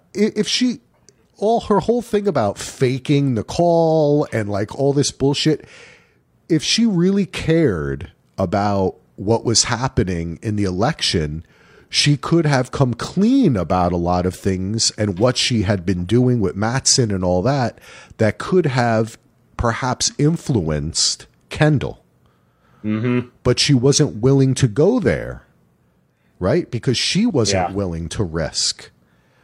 if she all her whole thing about faking the call and like all this bullshit. If she really cared about what was happening in the election, she could have come clean about a lot of things and what she had been doing with Matsson and all that, that could have perhaps influenced Kendall. Mm-hmm. But she wasn't willing to go there, right? Because she wasn't yeah. willing to risk